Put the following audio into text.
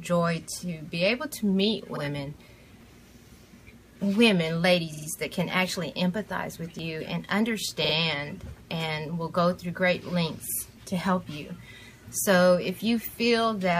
joy to be able to meet women women, ladies that can actually empathize with you and understand and will go through great lengths to help you. So if you feel that